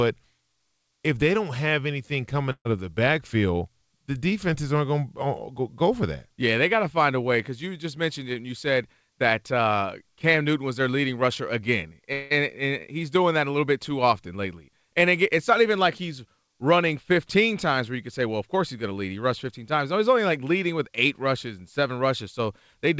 But if they don't have anything coming out of the backfield, the defenses aren't going uh, to go for that. Yeah, they got to find a way because you just mentioned it and you said that uh, Cam Newton was their leading rusher again. and, and he's doing that a little bit too often lately. And it, it's not even like he's running 15 times where you could say, well, of course he's going to lead. He rushed 15 times. No, he's only like leading with eight rushes and seven rushes. So they